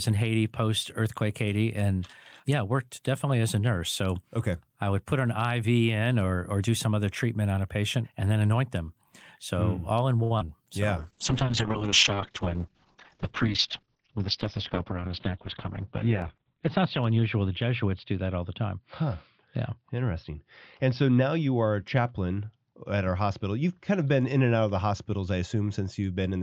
in Haiti post earthquake Haiti and yeah, worked definitely as a nurse. So okay. I would put an IV in or, or do some other treatment on a patient and then anoint them. So mm. all in one. So yeah. Sometimes they were a little shocked when the priest with a stethoscope around his neck was coming. But yeah. It's not so unusual. The Jesuits do that all the time. Huh. Yeah. Interesting. And so now you are a chaplain at our hospital. You've kind of been in and out of the hospitals, I assume, since you've been in